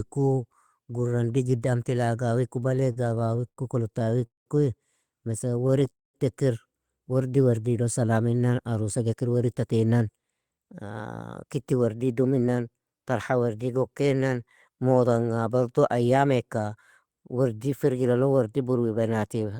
gurrandi giddamtil aag awiku, baliaq awiku, kulutt awikui, Mesalan waridt ekir, wardi wardilo salaminna, arusag ekir waridta tainan, kiti werdi duminna, tarha wardig okainan, moodanga balto ayameka wardi firgiri lo wardi burui banati